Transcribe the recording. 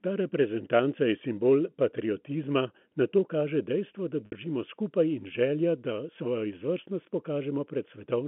Ta reprezentanca je simbol patriotizma, na to kaže dejstvo, da držimo skupaj in želja, da svojo izvrstnost pokažemo pred svetovno